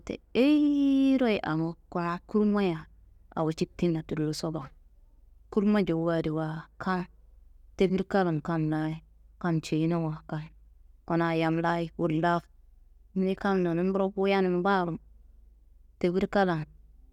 eyiyiro ye awo kuna kurmaya awo cittinna tulloso baa, kurma jowadiwa kam tefirka lan kam layi kam ceyinawa kal, kuna yam layi wolla ni kam nonumburo wuyanum baaro tefirka lan